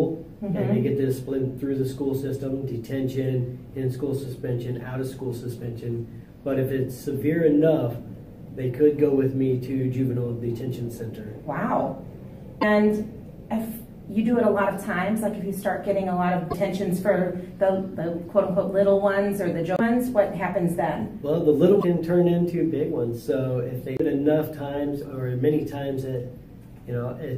mm -hmm. and mm-hmm. they get disciplined through the school system, detention, in-school suspension, out-of-school suspension. But if it's severe enough, they could go with me to juvenile detention center. Wow. And if you do it a lot of times, like if you start getting a lot of detentions for the, the quote unquote little ones or the joking ones, what happens then? Well, the little can turn into big ones. So if they it enough times or many times, it, you know, it's